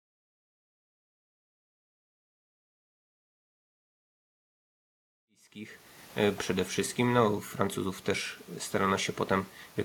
polega na e, ewakuacji wojsk brytyjskich przede wszystkim. No, Francuzów też starano się potem w